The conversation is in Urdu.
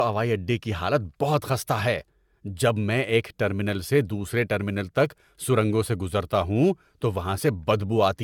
ہوائی اڈے کی حالت بہت خستہ ہے۔ جب میں ایک ٹرمینل سے دوسرے ٹرمینل تک سرنگوں سے گزرتا ہوں تو وہاں سے بدبو آتی